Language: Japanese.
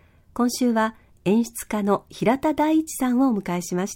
今週は演出家の平田大一さんをお迎えしまし